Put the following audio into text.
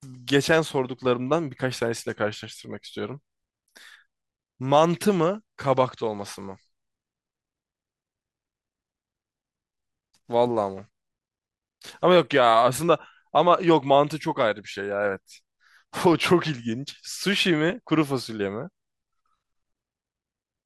geçen sorduklarımdan birkaç tanesiyle karşılaştırmak istiyorum. Mantı mı, kabak dolması mı? Vallahi mı? Ama yok ya aslında ama yok mantı çok ayrı bir şey ya evet. O çok ilginç. Sushi mi kuru fasulye mi?